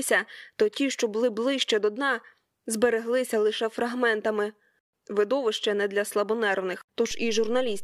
то ті, що були ближче до дна, збереглися лише фрагментами. Видовище не для слабонервних, тож і журналістів